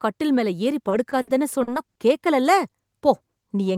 கட்டில் மேல ஏறி படுக்காதன்னு சொன்னா கேக்கலல்ல... போ, நீ